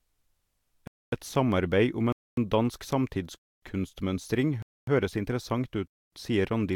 Et samarbeid om en dansk samtidskunstmønstring høres interessant ut, sier Randi